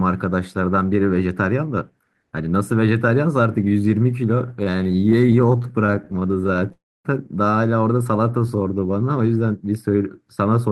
arkadaşlardan biri vejetaryen da. Hani nasıl vejetaryansa artık 120 kilo yani yiye yiye ot bırakmadı zaten. Daha hala orada salata sordu bana. O yüzden bir söyle, sana